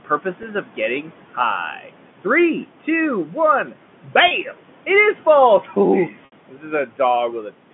purposes of getting high. Three, two, one, bam! It is false. this is a dog with a